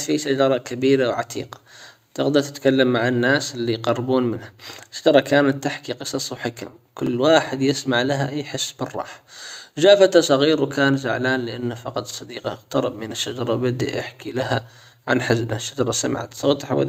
في شجرة كبيرة وعتيقة. تقدر تتكلم مع الناس اللي يقربون منها الشجرة كانت تحكي قصص وحكم كل واحد يسمع لها يحس بالراحة جابته صغير وكان زعلان لانه فقد صديقه اقترب من الشجرة وبدأ يحكي لها عن حزنه الشجرة سمعت صوته حاولت